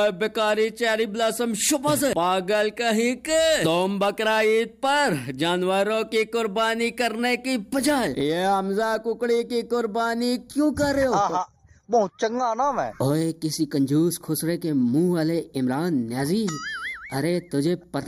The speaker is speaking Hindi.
बेकारी चेरी ब्लॉसम शुभ से पागल कहीं के तुम बकरा ईद पर जानवरों की कुर्बानी करने की बजाय ये हमजा कुकड़ी की कुर्बानी क्यों कर रहे हो बहुत चंगा नाम है ओए किसी कंजूस खुसरे के मुंह वाले इमरान नजीर अरे तुझे पता